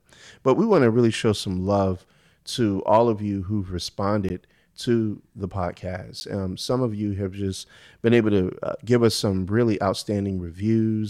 But we want to really show some love to all of you who've responded to the podcast. Um, some of you have just been able to uh, give us some really outstanding reviews.